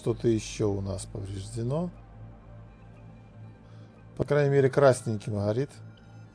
что-то еще у нас повреждено. По крайней мере, красненьким горит.